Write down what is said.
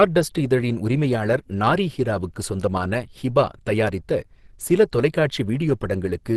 dust இதழின் உரிமையாளர் நாரி ஹிராவுக்கு சொந்தமான ஹிபா தயாரித்த சில தொலைக்காட்சி வீடியோ படங்களுக்கு